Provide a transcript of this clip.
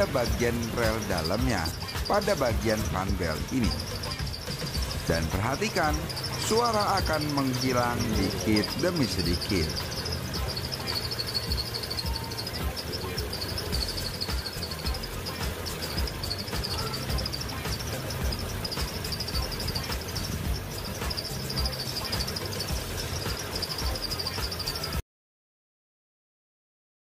bagian rel dalamnya, pada bagian fan belt ini. Dan perhatikan, suara akan menghilang dikit demi sedikit.